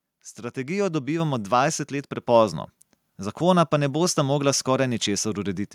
Strategijo dobivamo dvajset let prepozno, zakona pa ne bosta mogla skoraj ničesar urediti.